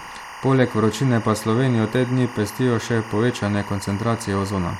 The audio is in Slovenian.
Poleg vročine pa Slovenijo te dni pestijo še povečane koncentracije ozona.